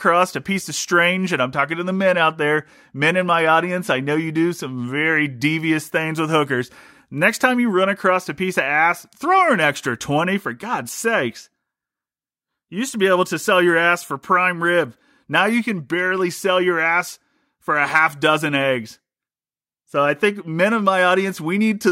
across a piece of strange, and I'm talking to the men out there, men in my audience, I know you do some very devious things with hookers. Next time you run across a piece of ass, throw her an extra 20 for God's sakes. You used to be able to sell your ass for prime rib. Now you can barely sell your ass for a half dozen eggs. So I think men of my audience, we need to